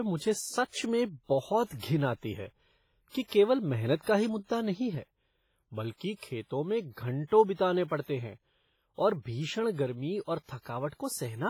मुझे सच में बहुत घिन आती है कि केवल मेहनत का ही मुद्दा नहीं है, बल्कि खेतों में घंटों बिताने पड़ते हैं और भीषण गर्मी और थकावट को सहना